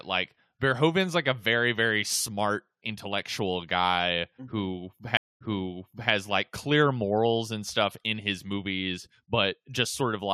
like Verhoeven's like a very, very smart intellectual guy mm-hmm. who has like clear morals and stuff in his movies, but just sort of